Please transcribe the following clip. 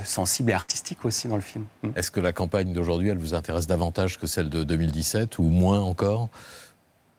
sensible et artistique aussi dans le film. Mm. Est-ce que la campagne d'aujourd'hui, elle vous intéresse davantage que celle de 2017 ou moins encore